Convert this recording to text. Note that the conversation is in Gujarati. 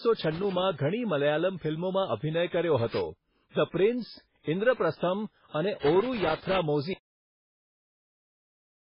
છન્નુમાં ઘણી મલયાલમ ફિલ્મોમાં અભિનય કર્યો હતો. ધ પ્રિન્સ, ઇન્દ્રપ્રસ્થમ અને ઓરુ યાથ્રામોઝી,